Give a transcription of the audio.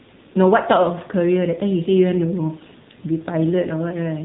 no what type of career that time you say you want to be pilot or what right